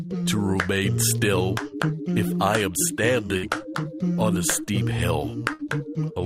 to remain still if I am standing on a steep hill. A